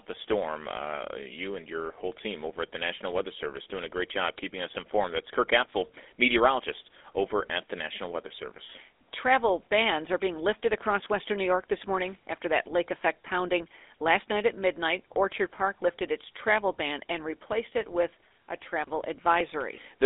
the storm. Uh, you and your whole team over at the National Weather Service doing a great job keeping us informed. That's Kirk Apffel, meteorologist over at the National Weather Service. Travel bans are being lifted across western New York this morning after that lake effect pounding. Last night at midnight, Orchard Park lifted its travel ban and replaced it with a travel advisory. The